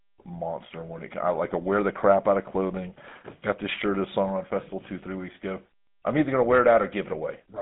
monster when it. I like I wear the crap out of clothing. Got this shirt at Songrun Festival two three weeks ago. I'm either gonna wear it out or give it away. Right.